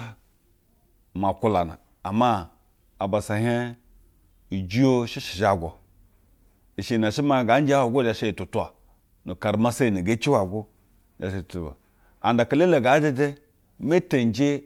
Ima kwulana ama abassa e hiej ujiyo shɛshɛ uzhagwu. Ishɛ iyi ne she maa nda nje ya hwuye go izhe sha iyi tutuwa bu karɛmeseyi na ngee ci hwuyego nu karemesiye na ngee xi hwugego. Zha zhe tumo and aka elele ngaa jeje me tetinje